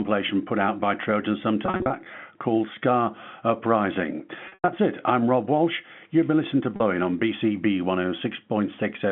compilation put out by Trojan some time back called Ska Uprising. That's it. I'm Rob Walsh. You've been listening to Blowing on BCB 106.6